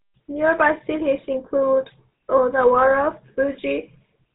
Nearby cities include Odawara, Fuji,